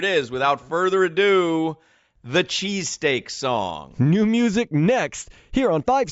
it is. Without further ado, the cheesesteak song. New music next here on 560